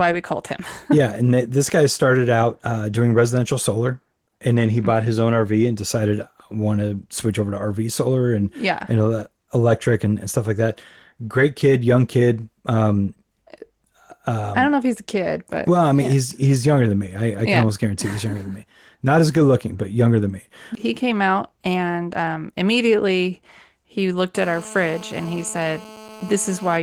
why we called him. yeah, and th- this guy started out uh, doing residential solar, and then he mm-hmm. bought his own RV and decided uh, want to switch over to RV solar and yeah. and electric and, and stuff like that. Great kid, young kid. Um, um, I don't know if he's a kid, but well, I mean, yeah. he's he's younger than me. I, I can yeah. almost guarantee he's younger than me. Not as good looking, but younger than me. He came out and um, immediately he looked at our fridge and he said, "This is why